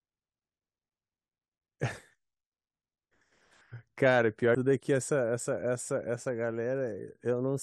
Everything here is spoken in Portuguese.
Cara, pior tudo é que essa, essa, essa, essa galera, eu não